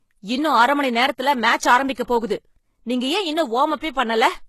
இன்னும் அர மணி நேரத்துல மேட்ச் ஆரம்பிக்க போகுது. நீங்க ஏன் இன்னும் வாம்-அப்பே பண்ணல?